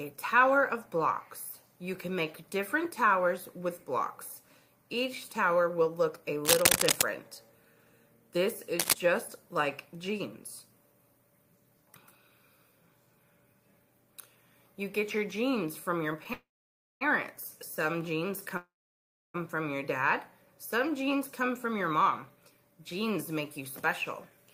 a tower of blocks. You can make different towers with blocks. Each tower will look a little different. This is just like genes. You get your genes from your parents. Some genes come from your dad. Some genes come from your mom. Genes make you special.